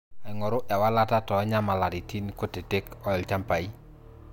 aingoru ewalata too nyamalitin kutitik oolchampai